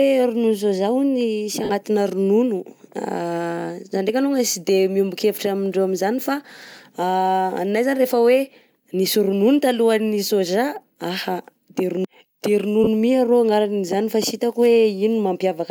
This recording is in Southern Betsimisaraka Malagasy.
hoe ronono saoza hony tsy agnatina ronono, zah ndreka alongany tsy de miombon-kevitra amindreo amin'izany fa aninay zany rehefa hoe nisy ronono talohan'ny saoza aha de ronono de ronono mi arao agnaran'izany fa tsy hitako hoe ino mampiavaka